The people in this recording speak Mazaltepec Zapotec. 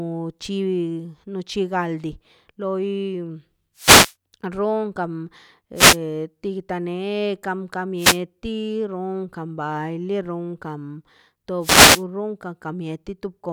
Uchi uchi galdi loi ronkan titanekan ka mieti ronkan baili ronkan tob runkan ka mieti to